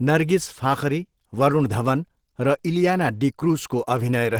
नरगिस फाखरी, वरुण धवन र इलियाना डिक्रुजको अभिनय